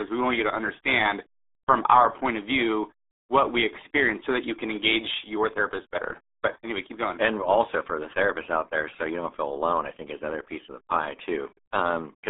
this. We want you to understand from our point of view what we experience so that you can engage your therapist better. But anyway, keep going. And also for the therapists out there, so you don't feel alone, I think is other piece of the pie too, because um,